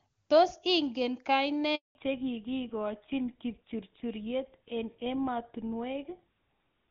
Tos ingen kainaiing chekikochin kipchurchuryet eng ematunwek?